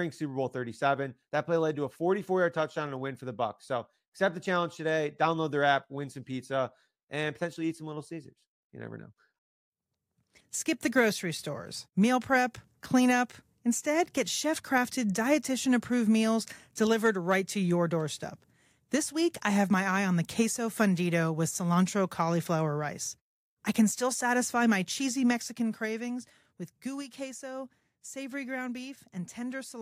Super Bowl 37. That play led to a 44-yard touchdown and a win for the Bucks. So accept the challenge today. Download their app, win some pizza, and potentially eat some Little Caesars. You never know. Skip the grocery stores, meal prep, cleanup. Instead, get chef-crafted, dietitian-approved meals delivered right to your doorstep. This week, I have my eye on the queso fundido with cilantro cauliflower rice. I can still satisfy my cheesy Mexican cravings with gooey queso savory ground beef, and tender